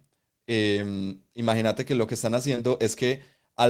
Em, imagínate que lo que están haciendo es que a